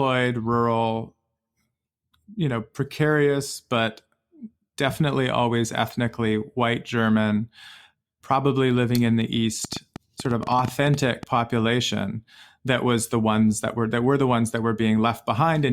unemployed, rural, you know, precarious but definitely always ethnically white German, probably living in the East, sort of authentic population that was the ones that were that were the ones that were being left behind and